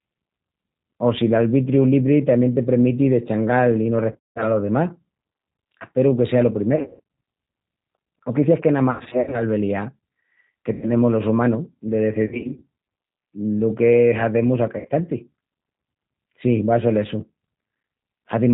O si l'albitriu libri tamién te premiti d'eschangal i no respetal alos demás. Asperu que sea lo primeru. O quiciás que namás sea l'albeliá que tenemus los umanus de decedil lu qué hazemus a ca istanti. Sí, va a sel essu. Hazi